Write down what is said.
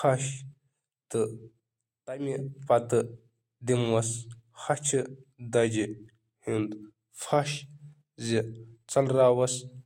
خۄشٕک